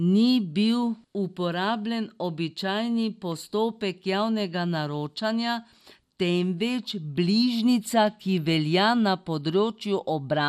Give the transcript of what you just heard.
Ni bil uporabljen običajni postopek javnega naročanja, temveč bližnjica, ki velja na področju